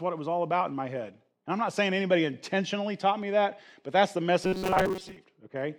what it was all about in my head. And I'm not saying anybody intentionally taught me that, but that's the message that I received, okay?